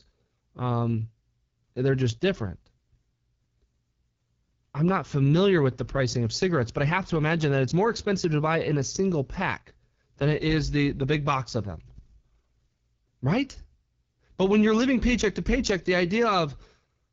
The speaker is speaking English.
Um, they're just different. I'm not familiar with the pricing of cigarettes, but I have to imagine that it's more expensive to buy in a single pack than it is the, the big box of them. Right? But when you're living paycheck to paycheck, the idea of